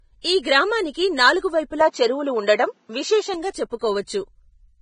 ఈ గ్రామానికి నాలుగు వైపులా చెరువులు ఉండటం విశేషంగా చెప్పుకోవచ్చు.